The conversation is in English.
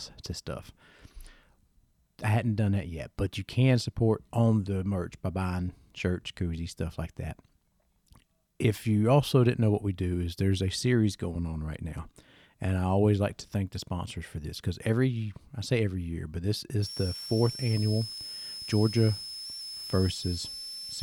to stuff. I hadn't done that yet, but you can support on the merch by buying shirts, koozies, stuff like that if you also didn't know what we do is there's a series going on right now and i always like to thank the sponsors for this because every i say every year but this is the fourth annual georgia versus